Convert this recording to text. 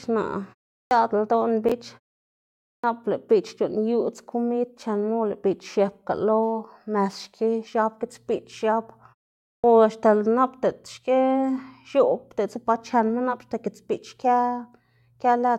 naꞌ sdziaꞌlda ldoꞌná biꞌch, nap lëꞌ biꞌch c̲h̲uꞌnnyuꞌdz komid chenma o lëꞌ biꞌch xiepga lo mes xki xiab gits biꞌch xiab o axta nap diꞌltsa xki x̱oꞌb diꞌltsa ba chenma, nap axta gits biꞌch kë kë lëd